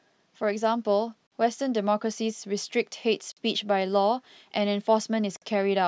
for example Western democracies restrict hate speech by law and enforcement is carried out